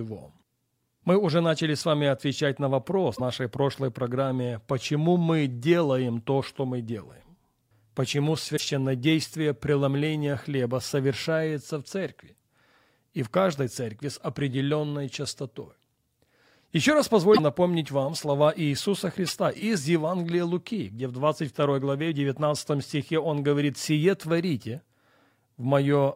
Мы уже начали с вами отвечать на вопрос нашей прошлой программе, почему мы делаем то, что мы делаем. Почему священнодействие преломления хлеба совершается в церкви и в каждой церкви с определенной частотой. Еще раз позвольте напомнить вам слова Иисуса Христа из Евангелия Луки, где в 22 главе, в 19 стихе он говорит «Сие творите в мое